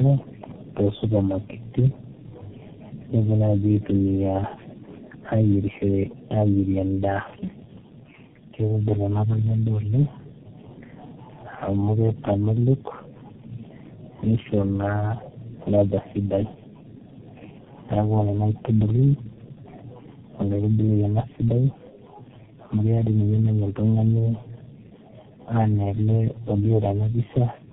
toosupamaketi nepuo aitumiyia ayierie endaa. keitobir ena toki endaa oleng amu kitamelok nishori naa latha sidai ,neeku ore enkaitubuli enkaitubuli sidai amu keyau dei ninye nenya oltungani ana ele olio tena pisha